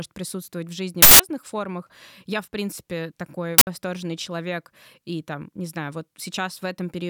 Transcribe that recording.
может присутствовать в жизни в разных формах. Я, в принципе, такой восторженный человек. И там, не знаю, вот сейчас в этом